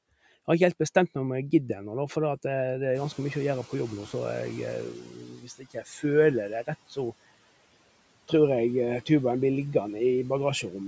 Har ikke helt bestemt meg om jeg gidder ennå, da, fordi at det er ganske mye å gjøre på jobb nå, så jeg hvis ikke jeg føler det er rett, så tror jeg tubaen blir liggende i bagasjerommet